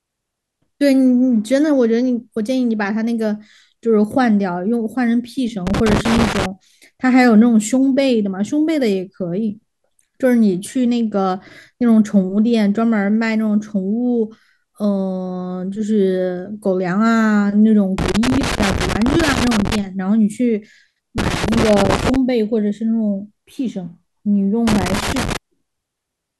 对你，你真的，我觉得你，我建议你把它那个就是换掉，用换成屁绳，或者是那种，它还有那种胸背的嘛，胸背的也可以。就是你去那个那种宠物店，专门儿卖那种宠物，嗯、就是狗粮啊，那种狗衣服呀、狗玩具啊那种店，然后你去买那个胸背或者是那种屁绳，你用来试。